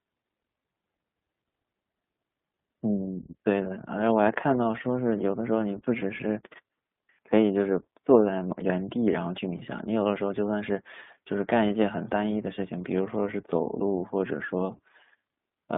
嗯，对的，而且我还看到说是有的时候你不只是可以就是坐在某原地然后去冥想，你有的时候就算是就是干一件很单一的事情，比如说是走路，或者说